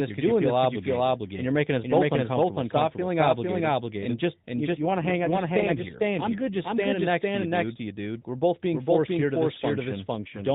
You're doing this because you feel obligated, and you're making us both uncomfortable. Stop feeling obligated, and just if you want to hang out, just stand here. I'm good just standing next to you, dude. We're both being forced here to this function. Don't